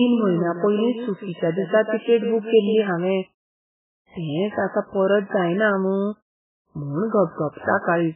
तीन म्हयन्यां पयलीं चुकिच्या दिसा तिकेट बूक केल्ली हावें, तेंच आतां परत जायना मूं म्हूण घपघपता काळीज!